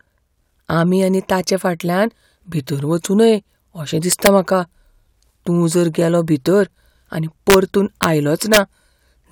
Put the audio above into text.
आमी आनी ताचे फाटल्यान भितर वचूं नये अशें दिसता म्हाका. तूं जर गेलो भितर आनी परतून आयलोचना